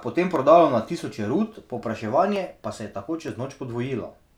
po tem prodalo na tisoče rut, povpraševanje pa se je tako čez noč podvojilo.